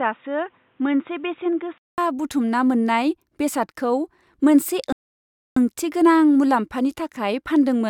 दासो मोनसे बेसेनगोसा बुथुमना मोन्नाय बेसादखौ मोनसे ओंथिगोनां मुलाम्फानि थाखाय फानदोंमोन।